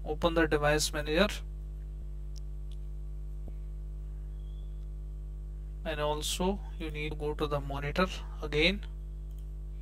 open the device manager and also you need go to the monitor again